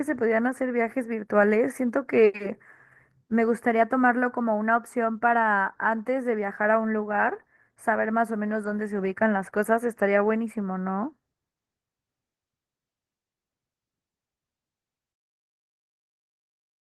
se podían hacer viajes virtuales. Siento que me gustaría tomarlo como una opción para antes de viajar a un lugar, saber más o menos dónde se ubican las cosas. Estaría buenísimo, ¿no?